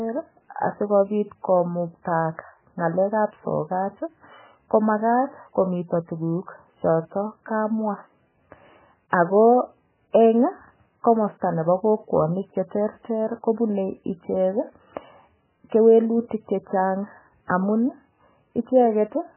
ter asikobit komuktaak ng'alek ap sokat ko makat komito tukuk chotok kamwa ako eng komosta nebo kokwonik che ter ter kobunei ichek kewelutik che chang amun icheket